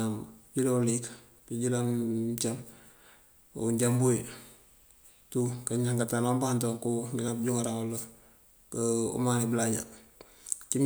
ná bëënjëlan uliyëk, bëënjëlan mëëncám, unjámbu wí tú, káañankatan ní umbantu koongun njá këënjúŋaranëwël umani bëlaña. Mëëncí